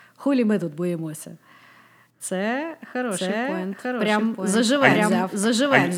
Хулі ми тут боїмося. Це хороший поінт. Прям заживе а взяв.